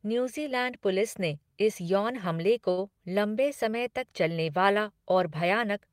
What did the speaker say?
New Zealand police ने इस यौन हमले को 'लंबे समय तक चलने वाला और भयानक'